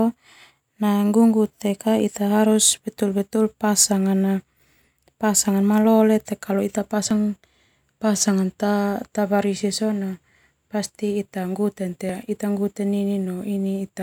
harus pasang malole kalo ita pasang ta barisi sona ita ngguten te nini no ita